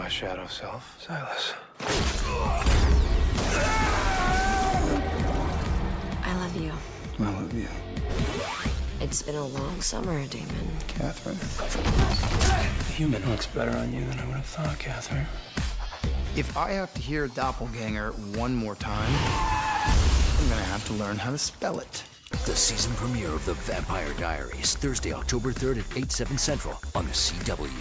shadow self, Silas. I love you. I love you. It's been a long summer, Damon. Katherine. A human looks better on you than I would have thought, Katherine. If I have to hear doppelganger one more time, I'm gonna have to learn how to spell it. The season premiere of The Vampire Diaries, Thursday, October 3rd at 8, 7 central on The CW.